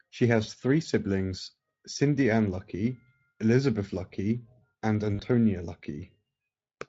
She has three siblings, Cindy Ann Lucky, Elizabeth Lucky and Antonia Lucky.